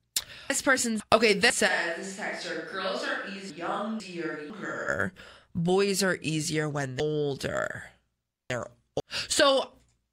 Okay. This person says, this texter, girls are easier younger. Boys are easier when they're older. So